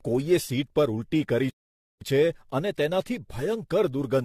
કોઈએ સીટ પર ઊલટી કરી છે અને તેનાથી ભયંકર દુર્ગંધ